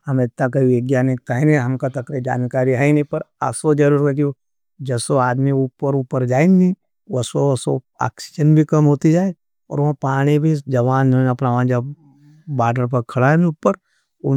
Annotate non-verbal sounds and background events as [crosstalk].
हमें इत्ता क्यों विज्ञानिक कहेने हैं, [noise] हमका तो क्यों जानकारी हैं नहीं। पर अस्वा जरूर करते हैं, जसो आदमें उपर उपर जायें नहीं, वसो वसो अक्सिजन भी कम होती जायें, [noise] और वो पाने भी। जवान नहीं, अपना